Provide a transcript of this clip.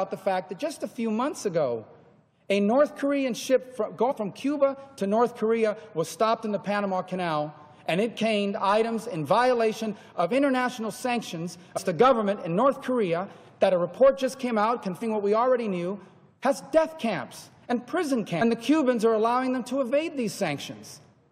the fact that just a few months ago, a North Korean ship going from Cuba to North Korea was stopped in the Panama Canal, and it contained items in violation of international sanctions against a government in North Korea that a report just came out confirming what we already knew has death camps and prison camps. And the Cubans are allowing them to evade these sanctions.